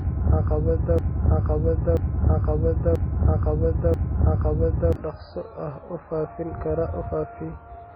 caqabad dhaqso ah u faafi